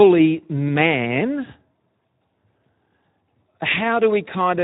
fully man, how do we kind